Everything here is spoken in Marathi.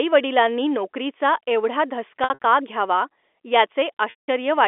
आईवडिलांनी नोकरीचा एवढा धसका का घ्यावा, याचे आश्चर्य